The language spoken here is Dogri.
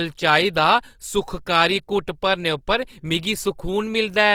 चाही दा सुखकारी घुट्ट भरने उप्पर मिगी सकून मिलदा